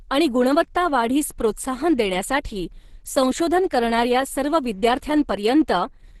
आणि गुणवत्ता वाढीस प्रोत्साहन देण्यासाठी संशोधन करणाऱ्या सर्व विद्यार्थ्यांपर्यंत